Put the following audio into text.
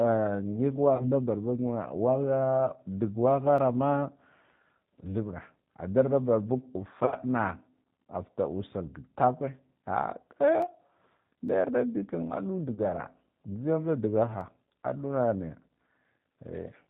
ngig wagh da barbug wa, whaghadug wagharama theɓra abar da bar bug ufaɗna a futa usal kitakwe ah eh da yarda bikam aɗu digara ghiyam da dig aha aɗunane eh